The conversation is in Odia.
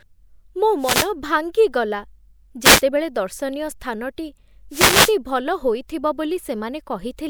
ମୋ ମନ ଭାଙ୍ଗିଗଲା, ଯେତେବେଳେ ଦର୍ଶନୀୟ ସ୍ଥାନଟି ଯେମିତି ଭଲ ହୋଇଥିବ ବୋଲି ସେମାନେ କହିଥିଲେ